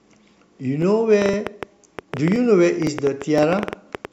you know where do you know where is The Tiara